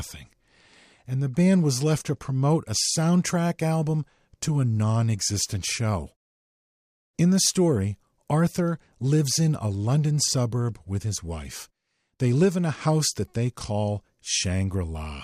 nothing. And the band was left to promote a soundtrack album to a non existent show. In the story, Arthur lives in a London suburb with his wife. They live in a house that they call Shangri La.